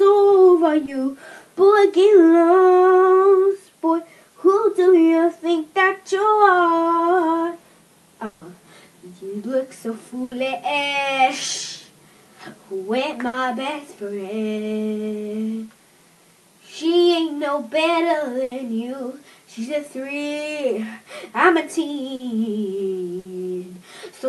so over you. boy. again, look so foolish? Who ain't my best friend? She ain't no better than you. She's a three. I'm a teen. So